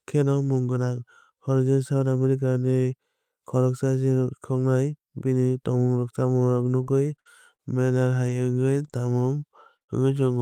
kheno mung gwnang. Hoatzin South America ni khoroksa chirikhok bini thwngmungni rangchakni wngwi manure hai wngwi thwngmung wngwi tongo.